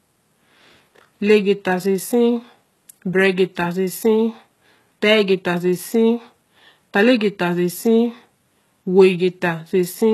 Lee getta soo sie bere getta soo sie Haa getta soo sie Haa lee getta soo sie Wo getta soo sie